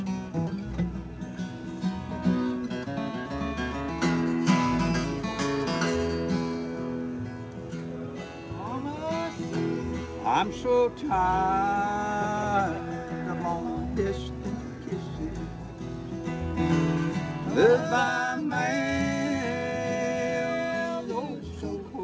I'm so tired of long distant kisses. Goodbye, mail, oh so